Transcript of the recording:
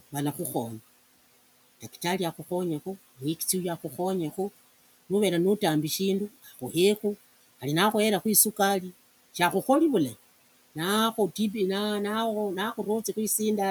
varakhukhonye khu, nuvere nutambi shindu akhuekhu, khari nakhuerekhu isukari shakhukhori vulai nakhutibu nakhurozi isindani